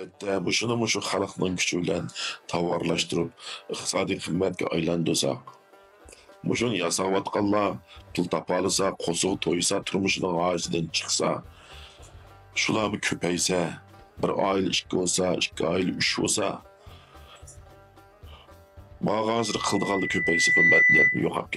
amaliyotda shuni shu xalqning kuchi bilan tovarlashtirib iqtisodiy qimmatga aylantirsak мұшын жасаватқанла тіл тапалыса қозығы тойса тұрмышының ажыдан шықса шұлабы көпәйсе бір айыл ішкі болса ішкі айыл үш болса маған қазір қылдығанды көпәйсе бұл мәдениетім жоғалып